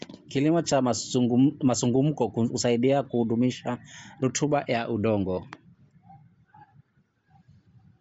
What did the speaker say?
Kilimo cha mzunguko husaidia kudumisha rutuba ya udongo.